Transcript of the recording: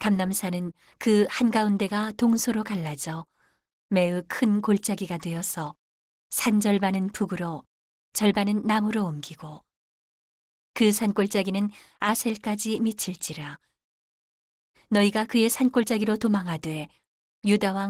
감남산은 그 한가운데가 동서로 갈라져 매우 큰 골짜기가 되어서 산 절반은 북으로 절반은 남으로 옮기고 그 산골짜기는 아셀까지 미칠지라 너희가 그의 산골짜기로 도망하되 유다왕